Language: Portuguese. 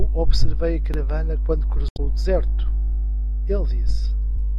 observei a caravana quando cruzou o deserto?" ele disse.